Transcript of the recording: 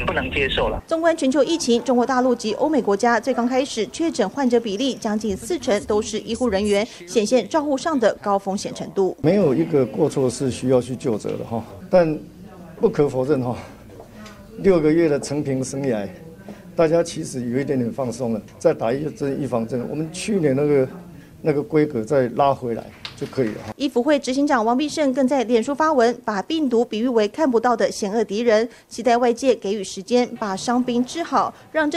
不能接受了。纵观全球疫情，中国大陆及欧美国家最刚开始确诊患者比例将近四成都是医护人员，显现照顾上的高风险程度。没有一个过错是需要去就责的哈，但不可否认哈，六个月的成平生涯，大家其实有一点点放松了。再打一针预防针，我们去年那个那个规格再拉回来。衣服会执行长王必胜更在脸书发文，把病毒比喻为看不到的险恶敌人，期待外界给予时间，把伤兵治好，让这